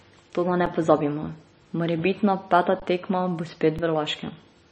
Toda ne pozabimo, morebitna peta tekma bo spet v Laškem.